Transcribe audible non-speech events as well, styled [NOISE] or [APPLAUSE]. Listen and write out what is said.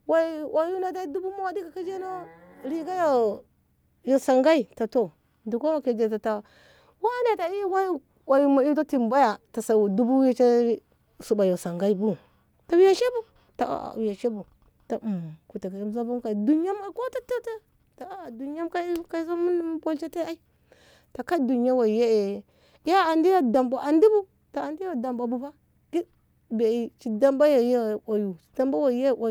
woi oyuno dai dubu mohdi ko kejeno [NOISE] riga sange ta toh diko kajeto ta wane ta i oyun ma ta ito tim baya ta so dubui andi suba sange bu ka washe bu a a washe bu ta [HESITATION] kute [UNINTELLIGIBLE] duniya ma ago tiya ka'a ta a duniya kaiso mu bolshe te ai ta kai duniya woiye ya andi yo dambu bu andi bu ta andi yo dambu fa shi damɓa woi oyu shi